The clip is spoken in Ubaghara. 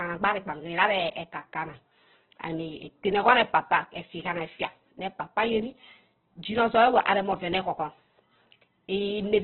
kana gba ari gba, gbang gee ire ari keka-kana ani itene agoni kpa-kpa meh efia gaha efia ne papa ayene, gineh esor ewe arene ouen egogon inep